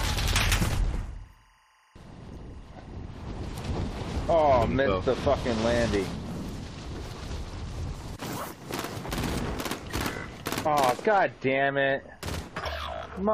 missed go. the fucking landing. Oh, god damn it.